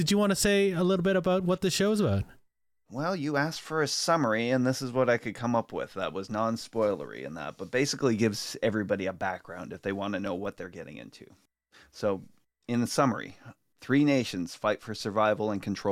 did you want to say a little bit about what the show's about? Well, you asked for a summary, and this is what I could come up with that was non spoilery and that, but basically gives everybody a background if they want to know what they're getting into. So, in summary, Three nations fight for survival and control